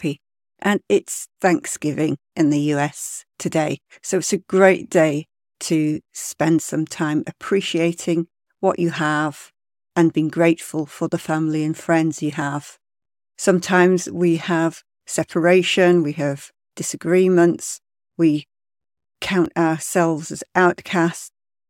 And it's Thanksgiving in the US today. So it's a great day to spend some time appreciating what you have and being grateful for the family and friends you have. Sometimes we have separation, we have disagreements, we count ourselves as outcasts.